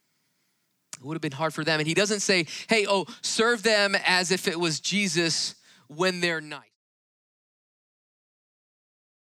It would have been hard for them. And he doesn't say, hey, oh, serve them as if it was Jesus when they're nice.